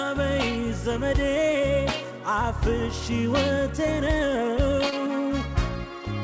ዘመዴ አፍሽ ሕይወቴ ነው